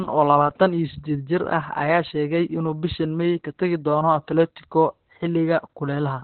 oo labataan iyo sideed jir ah, ayaa sheegay inuu bishaan May inuu ka tagi doono Atletico xilliga kulelaha.